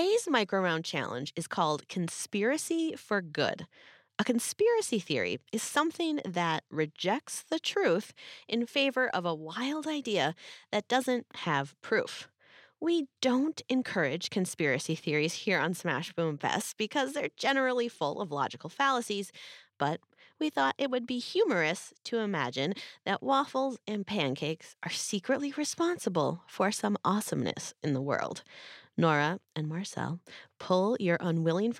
micro round challenge is called Conspiracy for Good. A conspiracy theory is something that rejects the truth in favor of a wild idea that doesn't have proof. We don't encourage conspiracy theories here on Smash Boom Best because they're generally full of logical fallacies, but we thought it would be humorous to imagine that waffles and pancakes are secretly responsible for some awesomeness in the world. Nora and Marcel, pull your unwilling